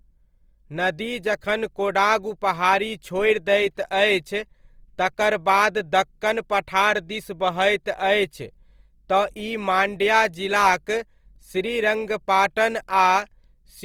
नदी जखन कोडागु पहाड़ी छोड़ि दैत अछि तकर बाद दक्कन पठार दिस बहैत अछि तँ ई मान्ड्या जिलाक श्रीरङ्गपाटन आ